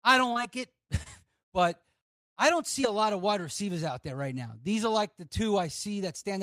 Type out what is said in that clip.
I don't like it, but I don't see a lot of wide receivers out there right now. These are like the two I see that stand